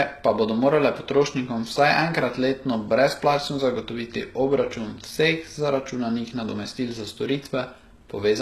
pa bodo morale potrošnikom vsaj enkrat letno brezplačno zagotoviti obračun vseh zaračunanih nadomestil za storitve, povezane